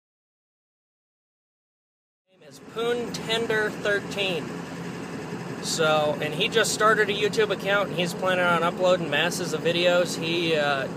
below. His uh, YouTube username is Poontender13. So, and he just started a YouTube account. he's planning on uploading masses of videos. He uh,